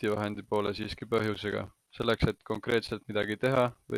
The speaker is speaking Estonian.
nutivahendi poole siiski põhjusega, selleks et konkreetselt midagi teha või